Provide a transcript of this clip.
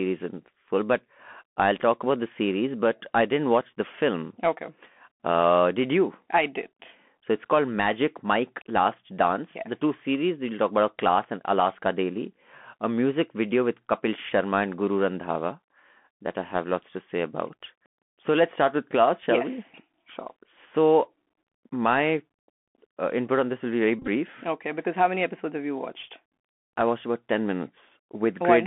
series in full, but I'll talk about the series, but I didn't watch the film. Okay. Uh, did you? I did. So it's called Magic Mike Last Dance. Yes. The two series we'll talk about are Class and Alaska Daily. A music video with Kapil Sharma and Guru Randhawa that I have lots to say about. So let's start with Class, shall yes. we? Sure. So my uh, input on this will be very brief. Okay, because how many episodes have you watched? I watched about 10 minutes with great